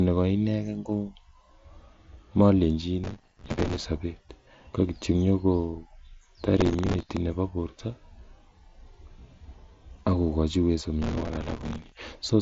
koinegen ko malenchin ibenin sabet ka kityo inyogo tare imunity nebo borta ih , akokachi huwezo mianikik alak